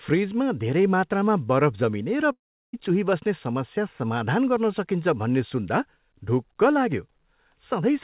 फ्रिजमा धेरै मात्रामा बरफ जमिने र चुहिबस्ने समस्या समाधान गर्न सकिन्छ भन्ने सुन्दा ढुक्क लाग्यो, सधैँ